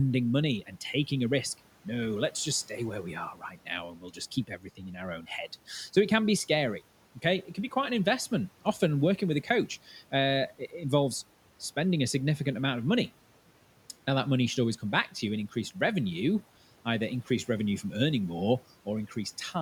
money and taking a risk. No, let's just stay where we are right now and we'll just keep everything in our own head. So it can be scary. Okay. It can be quite an investment. Often working with a coach uh, involves spending a significant amount of money. Now, that money should always come back to you in increased revenue, either increased revenue from earning more or increased